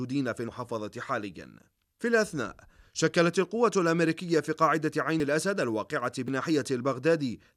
موجودين في المحافظة حاليا في الأثناء شكلت القوة الأمريكية في قاعدة عين الأسد الواقعة بناحية البغدادي